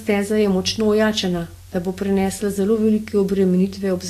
steza je močno ojačana, da bo prenesla zelo velike obremenitve ob